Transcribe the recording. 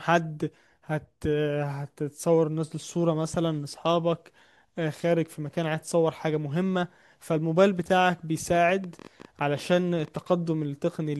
حد هت هتتصور نازل صورة مثلا لأصحابك آه، خارج في مكان عايز تصور حاجة مهمة فالموبايل بتاعك بيساعد علشان التقدم التقني